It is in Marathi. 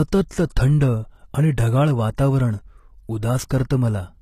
सततचं थंड आणि ढगाळ वातावरण उदास करतं मला.